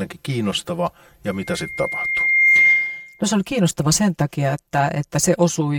ensinnäkin kiinnostava ja mitä sitten tapahtui? No se oli kiinnostava sen takia, että, että se osui